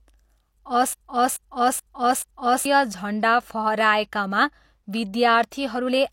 अस्थायी झन्डा फहराएकामा विद्यार्थीहरूले